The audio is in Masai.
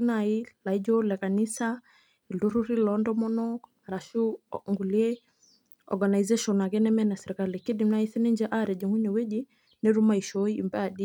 nai laijo le kanisa, ilturrurri loontomonok, arashu nkulie organisation ake neme ne serkali. Kidim nai sinche atijing'u inewueji, netum aishooi impaadi